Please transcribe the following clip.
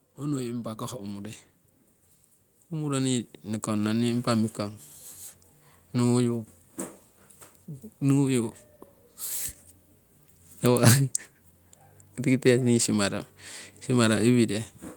unui impa koh umure umuro nii nokong nong nii impa mikong nuyu, nuyu nawa' tiki te simaro iwire.